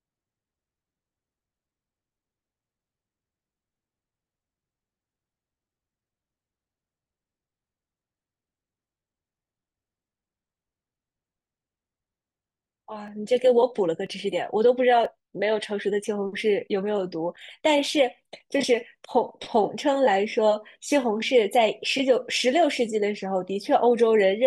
哇，你这给我补了个知识点，我都不知道没有成熟的西红柿有没有毒。但是，就是统统称来说，西红柿在十九、十六世纪的时候，的确欧洲人认